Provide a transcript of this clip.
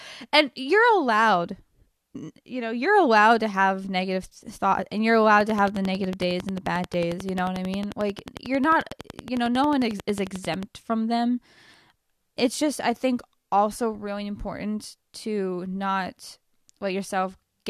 and you're allowed you know, you're allowed to have negative thoughts and you're allowed to have the negative days and the bad days, you know what I mean? Like you're not, you know, no one ex- is exempt from them. It's just I think also really important to not let yourself